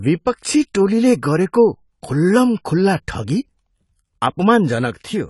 विपक्षी टोलीले गरेको खुल्लमखुल्ला ठगी अपमानजनक थियो।